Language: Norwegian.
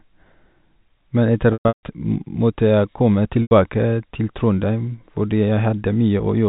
Men etter hvert måtte jeg komme tilbake til Trondheim fordi jeg hadde mye å